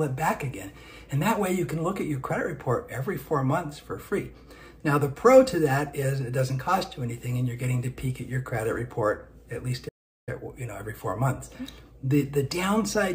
it back again. And that way you can look at your credit report every four months for free. Now the pro to that is it doesn't cost you anything and you're getting to peek at your credit report at least at, you know every four months. The, the downside